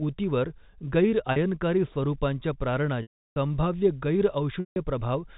ऊतीवर, गैर आयनकारी स्वरूपांच्या प्रारणाचे संभाव्य गैर औष्णीय प्रभाव